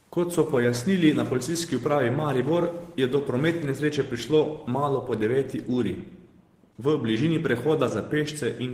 Kot so pojasnili na Policijski upravi Maribor, je do prometne nesreče prišlo malo po deveti uri v bližini prehoda za pešce in